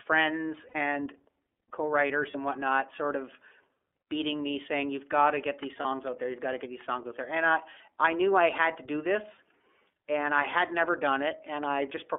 friends and co writers and whatnot sort of beating me saying, You've got to get these songs out there. You've got to get these songs out there. And I, I knew I had to do this. And I had never done it, and I just